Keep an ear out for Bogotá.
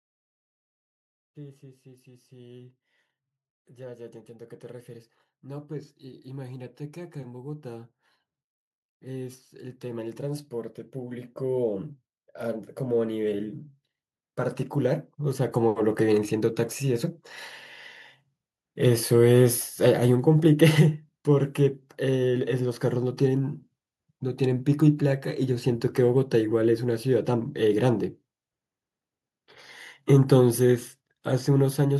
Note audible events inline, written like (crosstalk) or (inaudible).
Sí, sí, sí, sí, sí. Ya, ya, ya entiendo a qué te refieres. No, pues i- imagínate que acá en Bogotá es el tema del transporte público a- como a nivel particular, o sea, como lo que vienen siendo taxis y eso. Eso es, hay, hay un complique (laughs) porque eh, es- los carros no tienen, no tienen pico y placa y yo siento que Bogotá igual es una ciudad tan eh, grande. Entonces, hace unos años